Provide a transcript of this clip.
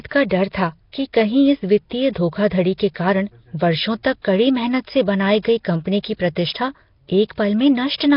का डर था कि कहीं इस वित्तीय धोखाधड़ी के कारण वर्षों तक कड़ी मेहनत से बनाई गई कंपनी की प्रतिष्ठा एक पल में नष्ट न